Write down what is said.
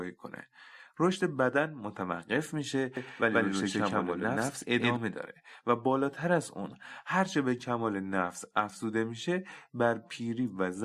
کنه رشد بدن متوقف میشه ولی رشد کمال نفس ادامه داره و بالاتر از اون هرچه به کمال نفس افزوده میشه بر پیری و